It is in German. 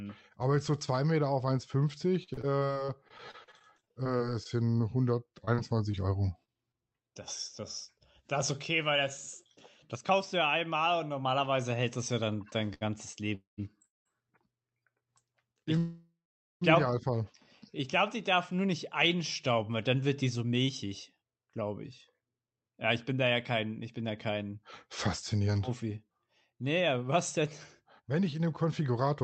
Aber jetzt so 2 Meter auf 1,50 äh, äh, sind 121 Euro. Das, das, das ist okay, weil das das kaufst du ja einmal und normalerweise hält das ja dann dein ganzes Leben. Im ich glaub, Idealfall. Ich glaube, die darf nur nicht einstauben, weil dann wird die so milchig, glaube ich. Ja, ich bin da ja kein, ich bin da kein Faszinierend. Profi. Nee, was denn? Wenn ich in dem Konfigurator